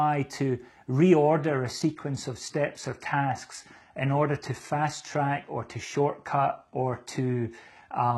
to reorder a sequence of steps or tasks in order to fast track or to shortcut or to